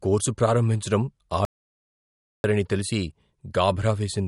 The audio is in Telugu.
కోర్సు ప్రారంభించటం ఆరు వేసారని తెలిసి గాభరా వేసింది.